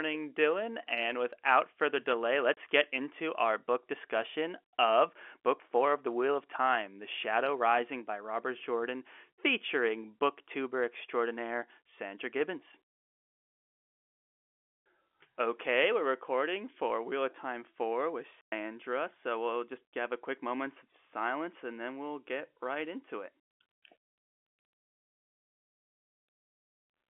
warning, Dylan. And without further delay, let's get into our book discussion of Book Four of The Wheel of Time The Shadow Rising by Robert Jordan, featuring booktuber extraordinaire Sandra Gibbons. Okay, we're recording for Wheel of Time 4 with Sandra, so we'll just have a quick moment of silence and then we'll get right into it.